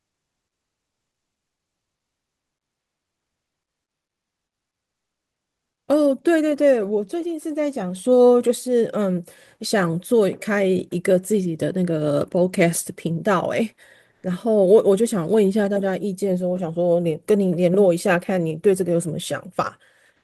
哦，对对对，我最近是在讲说，就是嗯，想做开一个自己的那个 podcast 频道，哎，然后我我就想问一下大家意见的时候我想说联跟你联络一下，看你对这个有什么想法。